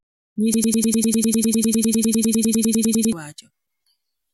Nyisgi giwacho.